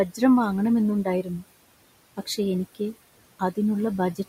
വജ്രം വാങ്ങണമെന്നുണ്ടായിരുന്നു, പക്ഷേ എനിക്ക് അതിനുള്ള ബജറ്റ്